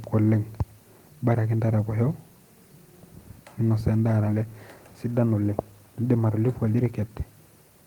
oleng bora akeyie ntaraposho ntau kule sidan oleng indim atelepu orjiriket